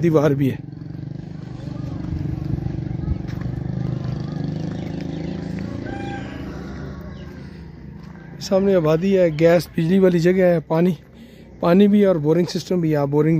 दीवार भी है सामने आबादी है गैस बिजली वाली जगह है पानी पानी भी और बोरिंग सिस्टम भी आप बोरिंग